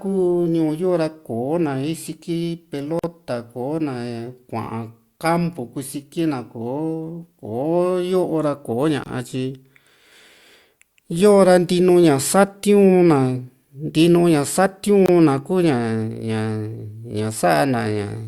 ñuu yo´ra kona isiki pelota